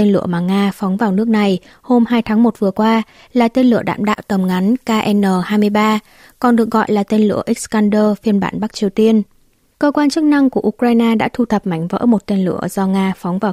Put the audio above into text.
tên lửa mà Nga phóng vào nước này hôm 2 tháng 1 vừa qua là tên lửa đạn đạo tầm ngắn KN-23, còn được gọi là tên lửa Iskander phiên bản Bắc Triều Tiên. Cơ quan chức năng của Ukraine đã thu thập mảnh vỡ một tên lửa do Nga phóng vào